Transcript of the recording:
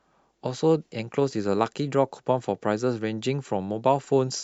also enclosed is a lucky draw coupon for prizes ranging from mobile phones